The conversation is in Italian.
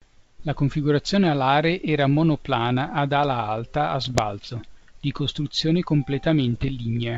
La configurazione alare era monoplana ad ala alta a sbalzo, di costruzione completamente lignea.